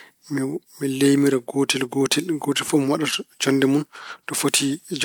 Mi leemira gootel gootel. Gootel fof mi waɗa jonnde mun, fof foti